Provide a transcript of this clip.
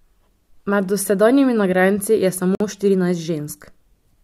Med dosedanjimi nagrajenci je samo štirinajst žensk.